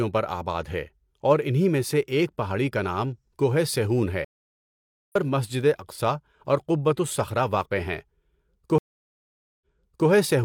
پر آباد ہے اور انہی میں سے ایک پہاڑی کا نام کوہ صیہون ہے پر مسجد اقصٰی اور قبۃ الصخرہ واقع ہیں۔ کوہ صیہون